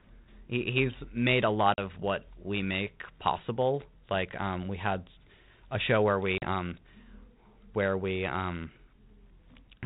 He, he's made a lot of what we make possible. Like um, we had a show where we um, where we um,